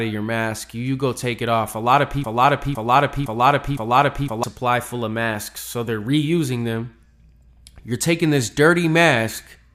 of your mask? You, you go take it off. A lot of people supply full of masks, so they're reusing them you're taking this dirty mask,